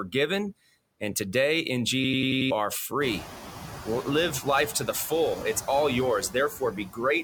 forgiven. And today in Jesus, are free. Live life to the full. It's all yours. Therefore, be grateful